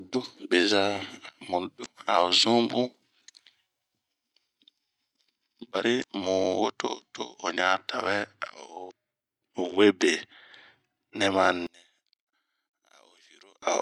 do bezaa, mu do ao zunbun, barri munwe to'o wo to'o oɲatawɛ ao we bee nɛ ma nɛ ao hiro ao